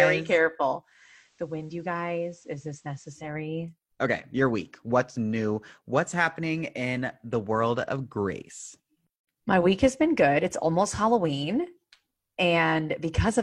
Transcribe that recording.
Very careful. The wind, you guys. Is this necessary? Okay, your week. What's new? What's happening in the world of grace? My week has been good. It's almost Halloween. And because of